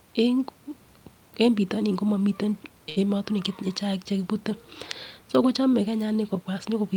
en pitoni komoniten emotunwek chetinye chaik chekiputen so kochome Kenya nii kobwa sinyo